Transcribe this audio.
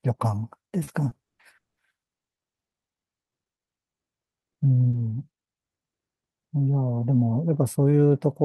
旅館ですか。うんいやー、でも、やっぱそういうとこ